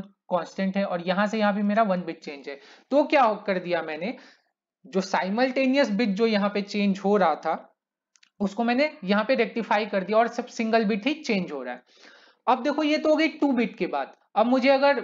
constant है और यहां से यहां भी मेरा वन बिट चेंज है तो क्या कर दिया मैंने जो साइमल्टेनियस बिट जो यहाँ पे चेंज हो रहा था उसको मैंने यहाँ पे रेक्टिफाई कर दिया और सब सिंगल बिट ही चेंज हो रहा है अब देखो ये तो हो गई टू बिट के बाद अब मुझे अगर